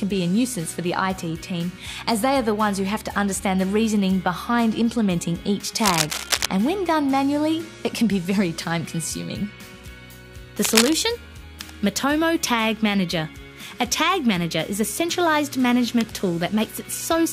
can be a nuisance for the IT team, as they are the ones who have to understand the reasoning behind implementing each tag. And when done manually, it can be very time consuming. The solution? Matomo Tag Manager. A tag manager is a centralized management tool that makes it so